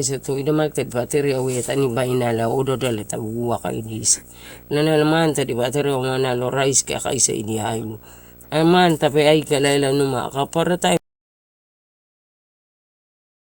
ato ida maki tadipa tereau ea tanibaina odaodaie tagu wakadiasaga inau naio mane tadipa tereu naio raisi kae kaisaidia aibigu, are mane tape aikala numa aka paparataim dinau